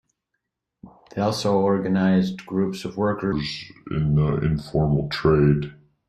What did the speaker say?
They also organized groups of workers in the informal trade.